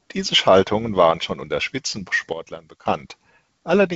Diese Schaltungen waren schon unter Spitzensportlern bekannt, allerdings